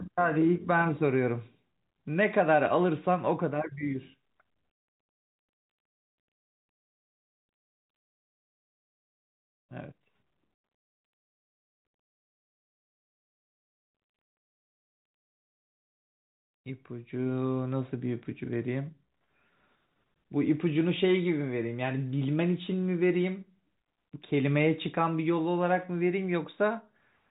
hadi ilk ben soruyorum. Ne kadar alırsan o kadar büyür. Evet. İpucu nasıl bir ipucu vereyim? Bu ipucunu şey gibi mi vereyim? Yani bilmen için mi vereyim? Kelimeye çıkan bir yol olarak mı vereyim yoksa